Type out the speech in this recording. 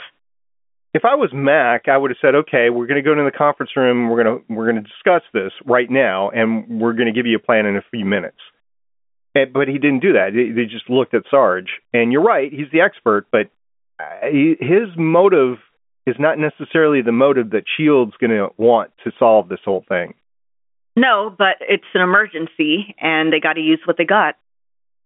If I was Mac, I would have said, "Okay, we're going to go into the conference room. We're going to we're going to discuss this right now, and we're going to give you a plan in a few minutes." And, eh, but he didn't do that. They just looked at Sarge, and you're right; he's the expert. But uh, his motive is not necessarily the motive that Shield's going to want to solve this whole thing. No, but it's an emergency and they got to use what they got.